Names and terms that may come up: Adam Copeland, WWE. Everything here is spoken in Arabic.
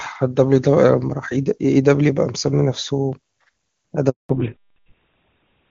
راح الدبليو دو... لما راح اي دبليو بقى مسمي نفسه ادم كوبلين